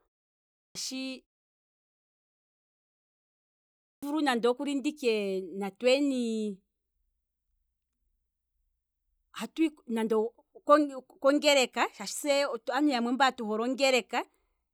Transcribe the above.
shaashi vulu nditye nande okuli natweeni, atwi nande oko- okongeleka, shaashi se aantu yamwe mba tu hole ongeleka,